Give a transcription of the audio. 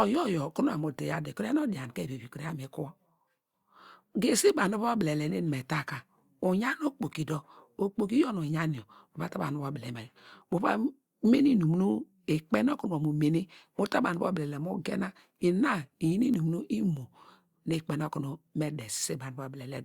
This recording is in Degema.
oyor yor kunu wor abo kunu mu deya yor ikuru yaw nu odianke vivi iyaw mi kuwor, gegesi banu uvai obilelet nu eni me ta ka, uyan okpoki dor, okpoki yor nu uyan yor mu va ta banu uvo obilelel, muva mene inum nu ikpein okunu wor mu mene, uta banu uvai obilelel mu gena ina iyin inum nu mo nu ikpen okunu me den sise banu uvai obilelel,